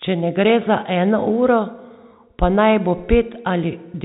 Če ne gre za eno uro, pa naj bo pet ali